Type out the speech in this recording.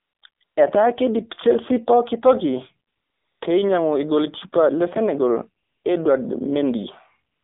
Etaa keidip chealse pooki toki pee eniyangú orgolikipa le Senegal edward mendy